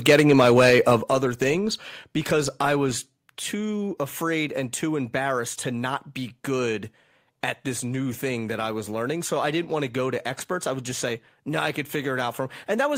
getting in my way of other things because I was too afraid and too embarrassed to not be good at this new thing that I was learning. So I didn't want to go to experts. I would just say, no, I could figure it out from. And that was